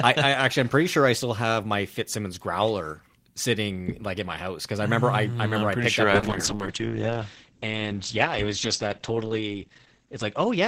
I, I actually I'm pretty sure I still have my Fitzsimmons growler sitting like in my house because I remember I, I remember I'm I picked sure up I have one, one somewhere too. Yeah, and yeah, it was just that totally. It's like oh